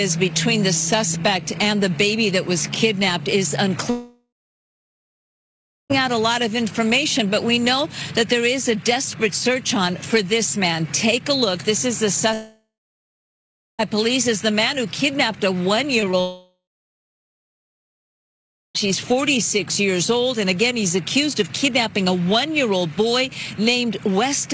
is between the suspect and the baby that was kidnapped is unclear. out a lot of information, but we know that there is a desperate search on for this man. Take a look. This is the suspect by police as the man who kidnapped a one year old. He's 46 years old. And again, he's accused of kidnapping a one year old boy named Weston